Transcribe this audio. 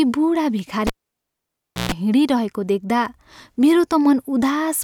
बुढा भिखारीलाई हिँडिरहेको देख्दा मेरो त मन उदास